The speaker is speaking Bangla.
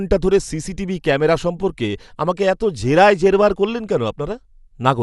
ধরে সিসিটিভি ক্যামেরা সম্পর্কে আমাকে এত জেরায় জেরবার করলেন কেন আপনারা?